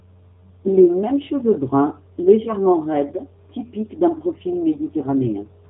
Les mêmes cheveux bruns légèrement raides typiques d’un profil méditerranéen.